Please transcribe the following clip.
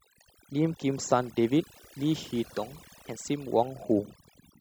Lim Kim San David Leo Hee Tong and Sim Wong Hoo